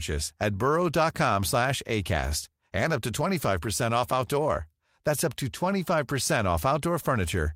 purchase at burrow.com slash ACAST and up to 25% off outdoor. That's up to 25% off outdoor furniture